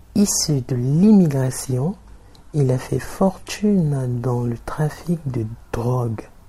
Issu de l'immigration, il a fait fortune dans le trafic de drogue.